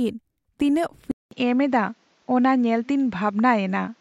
ᱛᱤᱱᱟᱹᱜ ᱯᱷᱤᱧ ᱮᱢ ᱮᱫᱟ ᱚᱱᱟ ᱧᱮᱞᱛᱮᱧ ᱵᱷᱟᱵᱽᱱᱟᱭᱮᱱᱟ ᱾